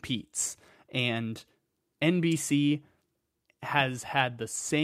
competes. And NBC has had the same